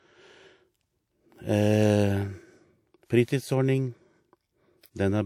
Fritidsordning, den er